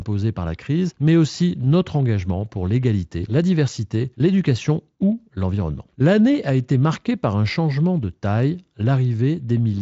imposés par la crise, mais aussi notre engagement pour l'égalité, la diversité, l'éducation ou l'environnement. L'année a été marquée par un changement de taille l'arrivée d'Emily